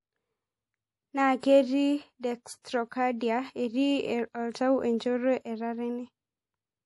Naa ketii dextrocardia(eti oltau enchoto etatene )